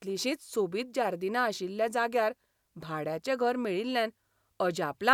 कितलींशींच सोबीत जार्दीनां आशिल्ल्या जाग्यार भाड्याचें घर मेळिल्ल्यान अजापलां